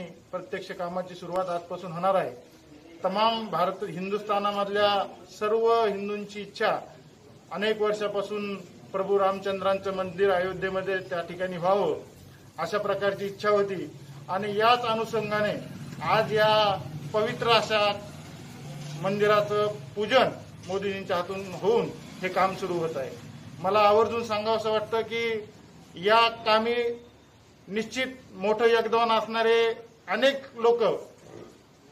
प्रत्यक्ष कामाची सुरुवात आजपासून होणार आहे तमाम भारत हिंदुस्थानामधल्या सर्व हिंदूंची इच्छा अनेक वर्षापासून प्रभू रामचंद्रांचं मंदिर अयोध्येमध्ये त्या ठिकाणी व्हावं अशा प्रकारची इच्छा होती आणि याच अनुषंगाने आज या पवित्र अशा मंदिराचं पूजन मोदीजींच्या हातून होऊन हे काम सुरू होत आहे मला आवर्जून सांगावं असं वाटतं की या कामी निश्चित मोठं योगदान असणारे अनेक लोक